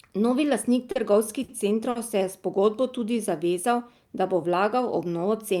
Novi lastnik trgovskih centrov se je s pogodbo tudi zavezal, da bo vlagal v obnovo